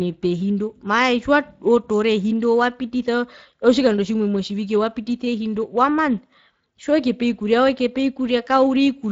pehi ndo mara tjiwa tora ehi ndo wapitisa otjikando tjimwe motjivike wapitisa ehindo wamana tjiwekepe ovikuria wekepe ovikuria kauri ovikuria